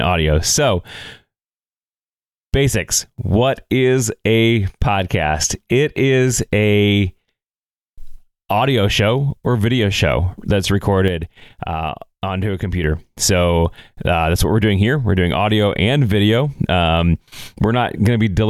audio. So, basics what is a podcast? It is a audio show or video show that's recorded uh, onto a computer. So uh, that's what we're doing here. We're doing audio and video. Um, we're not going to be